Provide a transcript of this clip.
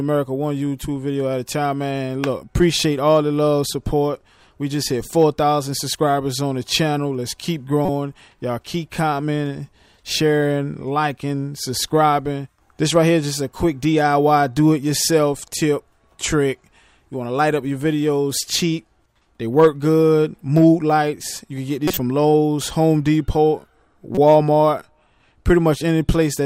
America, one YouTube video at a time, man. Look, appreciate all the love, support. We just hit 4,000 subscribers on the channel. Let's keep growing. Y'all keep commenting sharing, liking, subscribing. This right here is just a quick DIY do-it-yourself tip, trick. You want to light up your videos cheap. They work good. Mood lights. You can get these from Lowe's, Home Depot, Walmart. Pretty much any place that